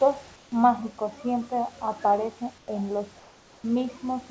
mágicos siempre aparecen en los mismos